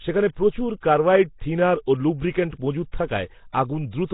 সেখানে প্রচুর carbide, thinner, ও লুব্রিক্যান্ট মজুত থাকায়, আগুন, দ্রুত